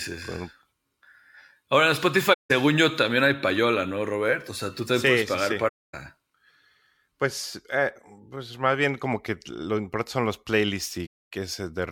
Ahora en Spotify, según yo, también hay payola, ¿no, Robert? O sea, tú te puedes pagar para. Pues, eh, pues más bien como que lo importante son los playlists y que se de,